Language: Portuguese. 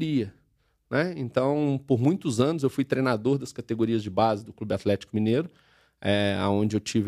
teoria. Né? Então, por muitos anos, eu fui treinador das categorias de base do Clube Atlético Mineiro, é, onde eu tive